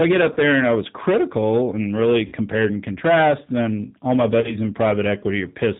I get up there and I was critical and really compared and contrast, then all my buddies in private equity are pissed